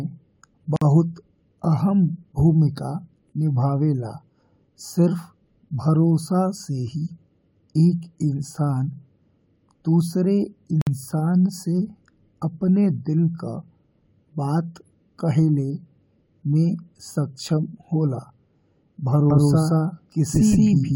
बहुत अहम भूमिका निभावे ला। सिर्फ भरोसा से ही एक इंसान दूसरे इंसान से अपने दिल का बात कहले में सक्षम होला। भरोसा कसी भी